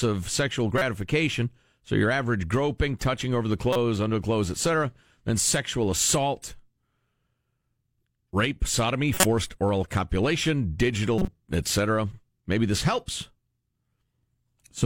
of sexual gratification. So your average groping, touching over the clothes, under the clothes, etc. Then sexual assault, rape, sodomy, forced oral copulation, digital, etc. Maybe this helps. So